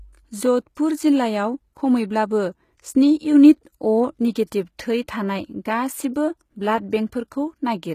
ज'धपुर जिल्लायाव खमैब्लाबो स्नि इउनिट अ' निगेटिभ थै थानाय गासिबो ब्लाड बेंकफोरखौ नागिर।